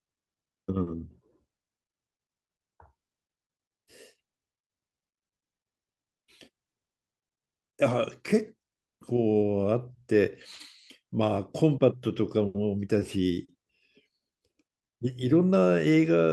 うん。あ、結構あって、まあ、コンパクトとかも見たし、い、いろんな映画、